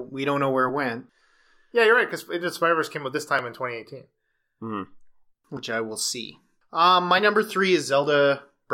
we don't know where it went. Yeah, you're right, because first came out this time in 2018. Mm. Which I will see. Um, my number three is Zelda